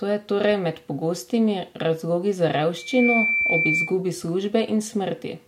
To je torej med pogostimi razlogi za revščino, ob izgubi službe in smrti?